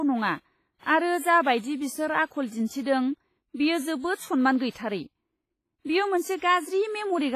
नङा आरो जाबायदि बिसोर आखल दिन्थिदों बेयो जोबोद सन्मान गैथारै। बेयो मोनसे गाज्रि मेमरि